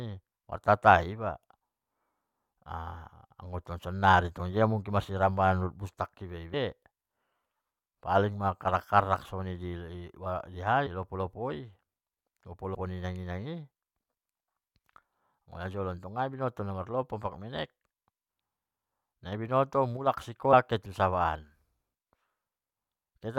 martata alai, tai tong sannari dia ma mungkin marsirambanan ibe, paling markalla-kallak hai soni di lopo-lopo i. i lopo-lopo ni ingan-inang i najo. o tong nang nadiboto marlopo pak menek, nadiboto mulak sikola kehe tu sabaan,